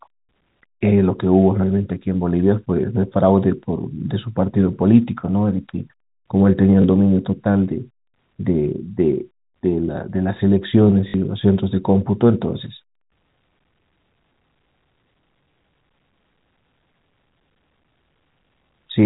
eh, lo que hubo realmente aquí en Bolivia fue el fraude por, de su partido político, ¿no? De que como él tenía el dominio total de, de, de, de, la, de las elecciones y de los centros de cómputo, entonces, sí,